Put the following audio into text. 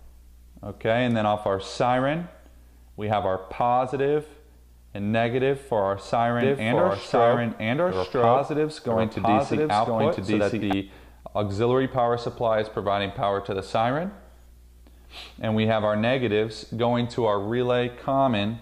Okay, and then off our siren, we have our positive and negative for our siren and our strobe. There are positives going to DC output so that the auxiliary power supply is providing power to the siren. And we have our negatives going to our relay common